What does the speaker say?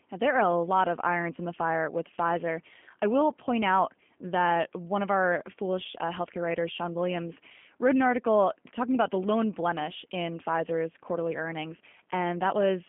Now, there are a lot of irons in the fire with Pfizer. I will point out that one of our foolish uh, healthcare writers, Sean Williams, wrote an article talking about the lone blemish in Pfizer's quarterly earnings, and that was